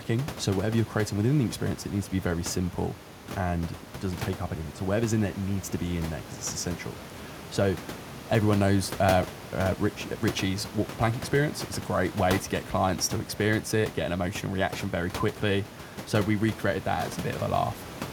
tracking. So whatever you're creating within the experience, it needs to be very simple and doesn't take up anything. So whatever's in there needs to be in there because it's essential. So everyone knows uh, uh, Rich, Richie's Walk the Plank experience. is a great way to get clients to experience it, get an emotional reaction very quickly. So we recreated that. It's a bit of a laugh.